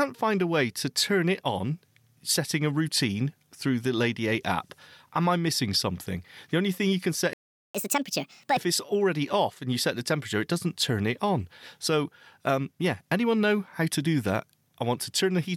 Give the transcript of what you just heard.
find a way to turn it on, setting a routine through the Lady A app. Am I missing something? The only thing you can set is the temperature, but if it's already off and you set the temperature, it doesn't turn it on. So, um, yeah, anyone know how to do that? I want to turn the heating